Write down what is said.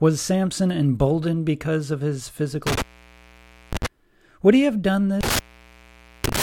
Was Samson emboldened because of his physical Would he have done this